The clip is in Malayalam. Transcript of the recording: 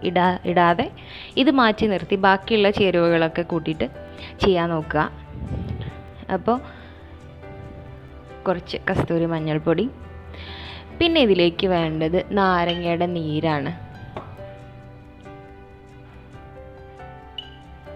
ഇടാ ഇടാതെ ഇത് മാറ്റി നിർത്തി ബാക്കിയുള്ള ചേരുവകളൊക്കെ കൂട്ടിയിട്ട് ചെയ്യാൻ നോക്കുക അപ്പോൾ കുറച്ച് കസ്തൂരി മഞ്ഞൾപ്പൊടി പിന്നെ ഇതിലേക്ക് വേണ്ടത് നാരങ്ങയുടെ നീരാണ്